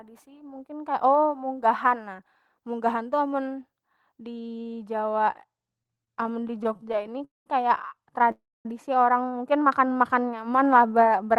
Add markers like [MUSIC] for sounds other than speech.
tradisi mungkin [HESITATION] munggahan na, munggahan tu amun di jawa amun di jogja ini kaya tradisi orang mungkin makan- makan nyaman lah be-